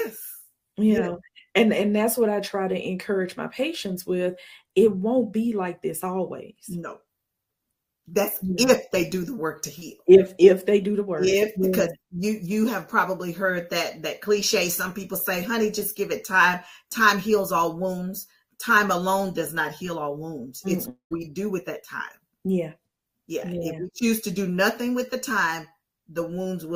you yeah. know, and and that's what I try to encourage my patients with. It won't be like this always. No, that's yeah. if they do the work to heal. If if they do the work. If yeah. because you you have probably heard that that cliche. Some people say, honey, just give it time. Time heals all wounds. Time alone does not heal all wounds. Mm-hmm. It's we do with that time. Yeah. yeah. Yeah. If we choose to do nothing with the time, the wounds will